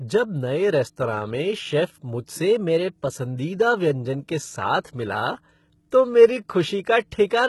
जब नए रेस्तरां में शेफ़ मुझसे मेरे पसंदीदा व्यंजन के साथ मिला तो मेरी खुशी का ठिकाना